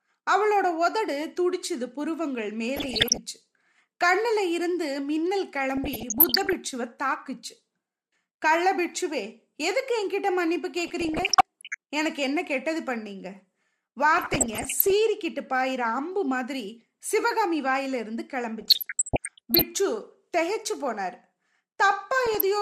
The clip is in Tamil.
அவளோட உதடு துடிச்சது புருவங்கள் மேலே ஏறிச்சு கண்ணில் இருந்து மின்னல் கிளம்பி புத்த பிட்சுவை தாக்குச்சு கள்ள பிட்சுவே எதுக்கு என்கிட்ட மன்னிப்பு கேட்குறீங்க எனக்கு என்ன கெட்டது பண்ணீங்க வார்த்தைங்க சீறிக்கிட்டு பாயிற அம்பு மாதிரி சிவகாமி வாயிலிருந்து கிளம்பிச்சு பிட்சு திகைச்சு போனார் தப்பா எதையோ